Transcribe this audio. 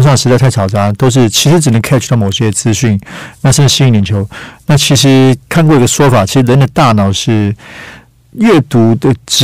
上实在太嘈杂，都是其实只能 catch 到某些资讯，那是吸引眼球。那其实看过一个说法，其实人的大脑是阅读的纸